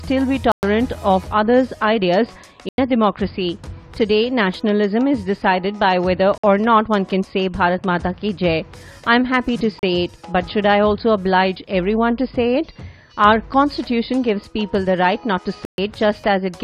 still be tolerant of others' ideas in a democracy. Today, nationalism is decided by whether or not one can say Bharat Mata Ki Jai. I'm happy to say it, but should I also oblige everyone to say it? Our constitution gives people the right not to say it just as it